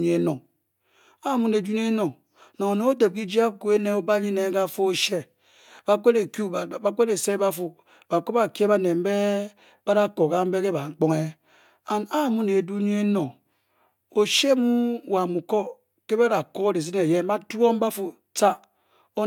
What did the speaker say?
nyi enong A nkere o-fyi mu ba-ku ba-set ba-fu, ba-ku ba-ba ekoo banet ke bamkponge, a ame ne eduu nyi enong oshe eyen nke badatwom ba-fu, wa aba ba-ko dyizin eyen ba-fu,